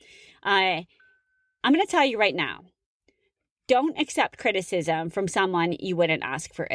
Uh, I'm going to tell you right now don't accept criticism from someone you wouldn't ask for